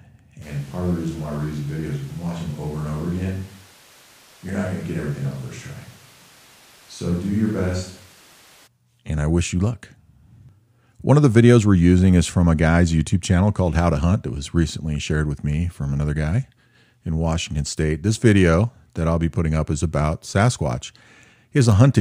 And part of the reason why we're using videos, you can watch them over and over again. You're not going to get everything on the first try. So do your best, and I wish you luck. One of the videos we're using is from a guy's YouTube channel called How to Hunt that was recently shared with me from another guy in Washington State. This video that I'll be putting up is about Sasquatch. He has a hunting